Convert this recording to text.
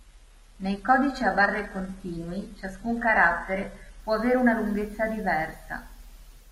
Nei codici a barre continui, ciascun carattere può avere una lunghezza diversa.